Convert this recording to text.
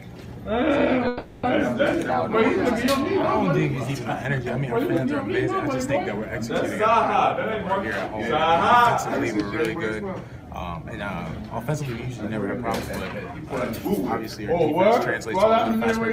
I don't think he's even about energy. I mean, our fans are amazing. I just think that we're executing here at home. Offensively, we're really good. Um, and uh, offensively, we usually never have problems, but uh, um, obviously our oh, defense translates to fast break